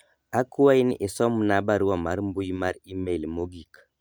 akwayi ni isomna barua mar mbui mar email mogik